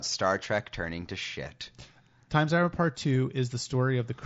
Star Trek turning to shit. Times Arrow Part 2 is the story of the